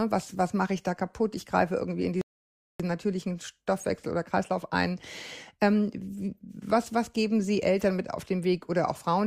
Was, was mache ich da kaputt? Ich greife irgendwie in diesen natürlichen Stoffwechsel oder Kreislauf ein. Ähm, was, was geben Sie Eltern mit auf den Weg oder auch Frauen,